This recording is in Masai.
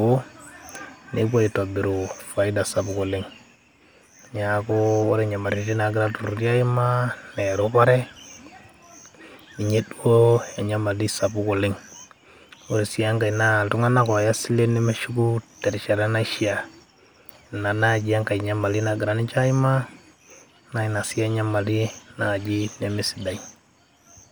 nepuo aitobiru faida sapuk oleng niaku ore nyamaritin nagira ilturruri aimaa enaa erupare ninye duo enyamali sapuk oleng ore sii enkae naa iltung'anak oya silen nemeshuku terishata naishia ina naaji enkae nyamali nagira ninche aimaa naa ina sii enyamali naaji nemesidai.